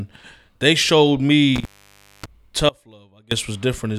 they showed me tough guess what's different is